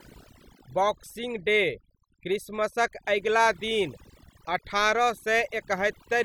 boxing Day, क्रिसमसक अगिला दिन, अठारह सय एकहत्तरिमे